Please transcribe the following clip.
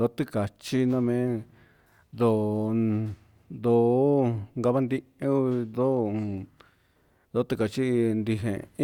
dontikachi ñamen don do'o, notikachi ndijen